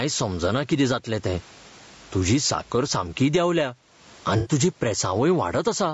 समजना कितें जातलें तें. तुजी साकर सामकी देंवल्या आनी तुजें प्रेसांवय वाडत आसा.